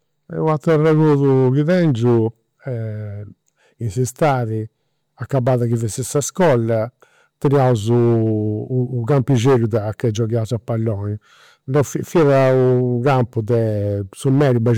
U' ateru arregodu chi tengiu est, in s'istadi, acabada chi fessit s'iscola, teniaus u' campixeddu de, a ca gioghiaus a palloni. Non fiat, fiat u' campu de, su meri bai e